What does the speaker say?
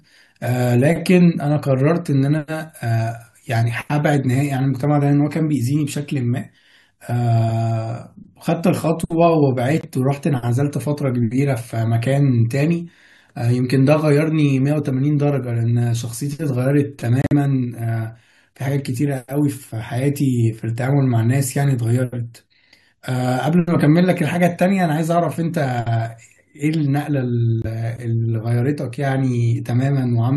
آه لكن انا قررت ان انا آه يعني هبعد نهائي عن المجتمع ده لان هو كان بيأذيني بشكل ما آه، خدت الخطوة وبعدت ورحت انعزلت فترة كبيرة في مكان تاني آه، يمكن ده غيرني 180 درجة لأن شخصيتي اتغيرت تماما آه، في حاجات كتيرة قوي في حياتي في التعامل مع الناس يعني اتغيرت آه، قبل ما أكمل لك الحاجة التانية أنا عايز أعرف أنت إيه النقلة ال- اللي غيرتك يعني تماما